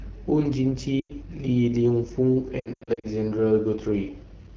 Oon Jin Gee Li Lienfung and Alexander Guthrie